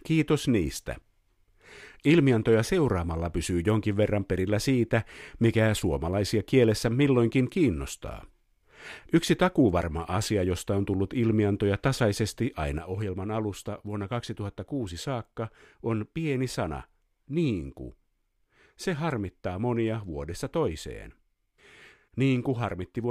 Kiitos niistä. Ilmiantoja seuraamalla pysyy jonkin verran perillä siitä, mikä suomalaisia kielessä milloinkin kiinnostaa. Yksi takuvarma asia, josta on tullut ilmiantoja tasaisesti aina ohjelman alusta vuonna 2006 saakka, on pieni sana – niinku. Se harmittaa monia vuodessa toiseen. Niinku harmitti